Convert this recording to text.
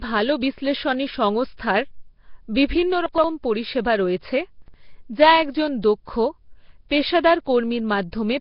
ভালো বিশ্লেষণী সংস্থার বিভিন্নরকম পরিষেবা রয়েছে, যা একজন দক্ষ, পেশাদার কর্মীর মাধ্যমে